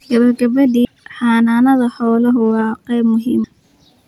Gabagabadii, xanaanada xoolaha waa qayb muhiim